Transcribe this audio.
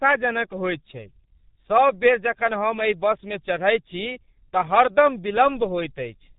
निराशाजनक होइत छैक , सब बेर जखन हम एहि बसमे चढ़ैत छी तऽ हरदम विलम्ब होइत अछि।